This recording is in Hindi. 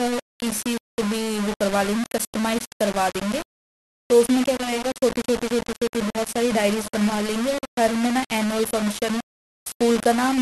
किसी तो भी वो करवा लेंगे कस्टमाइज्ड करवा देंगे तो उसमें क्या करेगा छोटी छोटी छोटी छोटी बहुत सारी डायरीज बनवा लेंगे और हर में ना एनुअल फंक्शन स्कूल का नाम